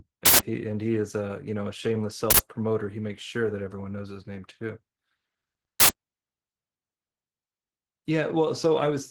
and he and he is a you know a shameless self promoter. He makes sure that everyone knows his name too. Yeah, well, so I was